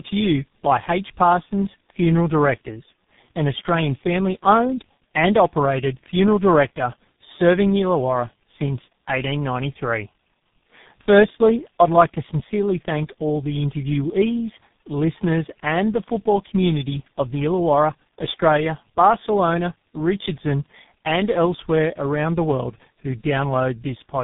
to you by H. Parsons Funeral Directors, an Australian family owned and operated funeral director serving the Illawarra since 1893. Firstly, I'd like to sincerely thank all the interviewees, listeners, and the football community of the Illawarra, Australia, Barcelona, Richardson, and elsewhere around the world who download this